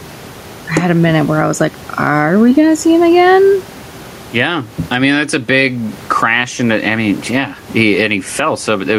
i had a minute where i was like are we gonna see him again yeah i mean that's a big crash in the i mean yeah he, and he fell so it